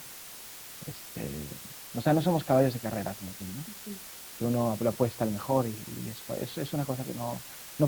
Este, o sea, no somos caballos de carreras, ¿me entiendes? Que uno apuesta al mejor y, eso es, es, una cosa que no, no